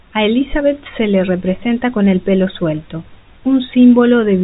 A Elizabeth se le representa con el pelo suelto, un símbolo de